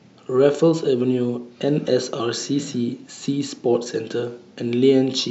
Raffles Avenue N S R C C Sea Sports Centre and Lian Chee